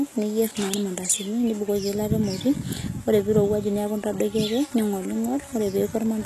niyier naa irmandasini nipik eyilata emoti ore pee erowuaju neeku entadoiki ake ningolingol ore